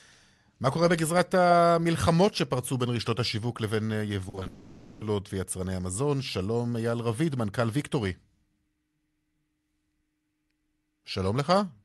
מה קורה בגזרת המלחמות שפרצו בין רשתות השיווק לבין אה, יבואניות הגדולות ויצרני המזון? שלום, אייל רביד, מנכ"ל ויקטורי. שלום לך?